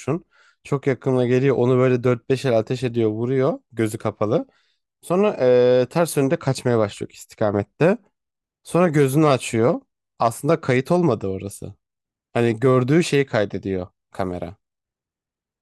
kurşun. Çok yakına geliyor onu böyle dört beş el ateş ediyor vuruyor gözü kapalı. Sonra eee, ters yönde kaçmaya başlıyor istikamette. Sonra gözünü açıyor. Aslında kayıt olmadı orası. Hani gördüğü şeyi kaydediyor kamera.